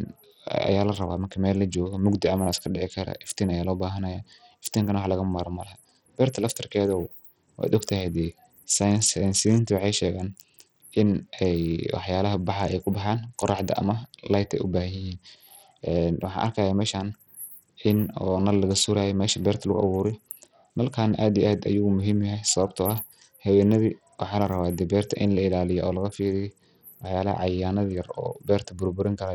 ayaa la rabaa markii meel la joogo, mugti ama askar dhici kara. Iftiin ayaa loo baahan yahay. Iftiinkana waxa laga maarmal lahaa. Beertar laftarkoodu waa ugtay haddii science waxay sheegan in ay waxyaalaha baxa ay ku baxaan quraxda ama cs]light u baahiyeen. Wuxuu arkayaa meshan inoo naal laga suuraayo mayshii beerta lagu abuuri. Nalkaan aadi aad ayuu muhiimayay sabtoo ah hay'addi waxaad harawaadi beerta in la ilaaliyo oo laga fiiri doono ayaa cayaanada yar oo beerta bur-burn kala